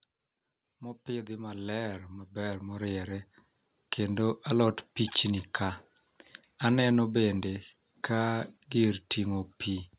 mopidhi maler maber moriere kendo alot pichni ka .Aneno bende ka gir ting'o pii